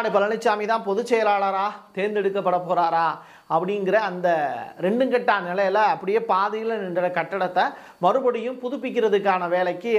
பழனிசாமி தான் பொதுச் செயலாளராக தேர்ந்தெடுக்கப்பட போகிறாரா அப்படிங்கிற அந்த ரெண்டும் கெட்டா நிலையில் அப்படியே பாதியில் நின்ற கட்டடத்தை மறுபடியும் புதுப்பிக்கிறதுக்கான வேலைக்கு